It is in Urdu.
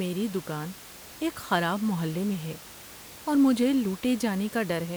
میری دکان ایک خراب محلے میں ہے اور مجھے لوٹے جانے کا ڈر ہے۔